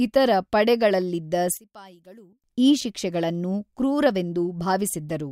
ಇತರ ಪಡೆಗಳಲ್ಲಿದ್ದ ಸಿಪಾಯಿಗಳು ಈ ಶಿಕ್ಷೆಗಳನ್ನು ಕ್ರೂರವೆಂದು ಭಾವಿಸಿದ್ದರು.